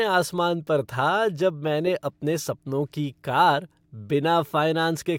आसमान पर था जब मैंने अपने सपनों की कार बिना फ़ाइनैंस के